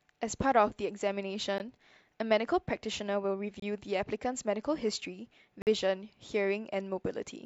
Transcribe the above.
as part of the examination a medical practitioner will review the applicant's medical history vision hearing and mobility